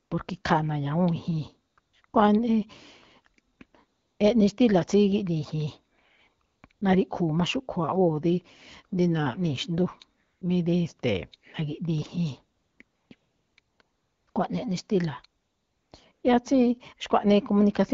porque ikhaa̱ na̱ña̱wúu̱n i̱jii̱n. Xkuaꞌnii eꞌne xtíla̱ tsí gíꞌdiin i̱jii̱n, nariꞌkhuu̱ má xúꞌkho̱ a̱ꞌwóo dí-dí naꞌnii̱ xndú, mí dí, ste̱e̱, na̱gi̱dii̱n i̱jii̱n. Kuaꞌnii eꞌne xtíla̱. Yáá tsí xkuaꞌnii comunicación